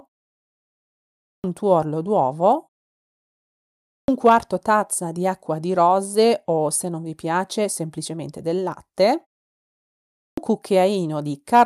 un tuorlo d'uovo, un quarto tazza di acqua di rose o se non vi piace semplicemente del latte, cucchiaino di